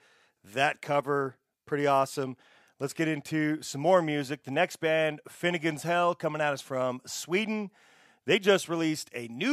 that cover. Pretty awesome. Let's get into some more music. The next band, Finnegan's Hell, coming at us from Sweden. They just released a